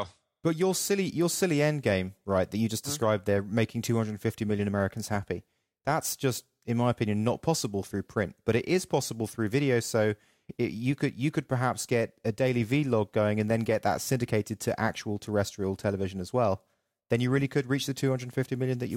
But your silly your silly end game, right, that you just mm-hmm. described there, making 250 million Americans happy. That's just, in my opinion, not possible through print, but it is possible through video. So it, you could you could perhaps get a daily vlog going and then get that syndicated to actual terrestrial television as well then you really could reach the 250 million that you